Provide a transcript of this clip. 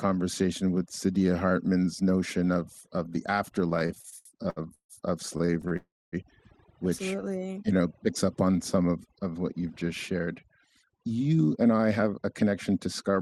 conversation with Saidiya Hartman's notion of of the afterlife of of slavery, which Absolutely. you know picks up on some of of what you've just shared. You and I have a connection to Scarborough,